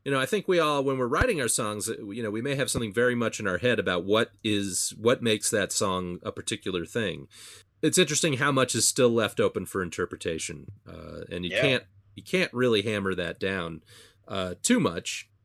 you know i think we all when we're writing our songs you know we may have something very much in our head about what is what makes that song a particular thing it's interesting how much is still left open for interpretation, uh, and you yeah. can't you can't really hammer that down uh, too much.